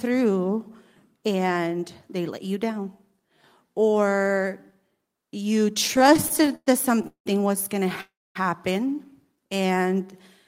through and they let you down. Or you trusted that something was going to happen and